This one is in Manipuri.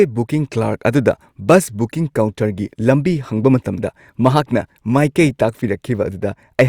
ꯕꯨꯀꯤꯡ ꯀ꯭ꯂꯔ꯭ꯛ ꯑꯗꯨꯗ ꯕꯁ ꯕꯨꯀꯤꯡ ꯀꯥꯎꯟꯇꯔꯒꯤ ꯂꯝꯕꯤ ꯍꯪꯕ ꯃꯇꯝꯗ ꯃꯍꯥꯛꯅ ꯃꯥꯏꯀꯩ ꯇꯥꯛꯄꯤꯔꯛꯈꯤꯕ ꯑꯗꯨꯗ